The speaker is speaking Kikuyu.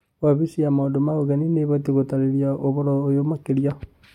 Wabici ya Maũndũ ma Ũgeni, nĩ abatie gũtaarĩria ũhoro ũyũ makĩria.